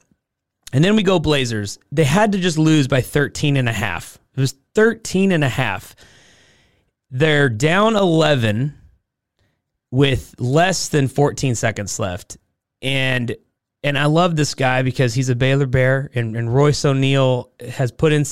And then we go Blazers. They had to just lose by 13 and a half. It was 13 and a half. They're down 11 with less than 14 seconds left. And and I love this guy because he's a Baylor Bear, and, and Royce O'Neale has put in